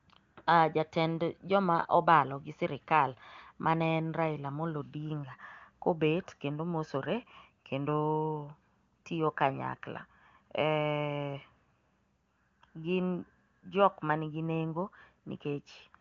jatend joma obalo gi sirikal ma ne en Raila Amollo Odinga, kobet kendo mosore kendo tiyo kanyakla. Gin jok manigi nengo nikech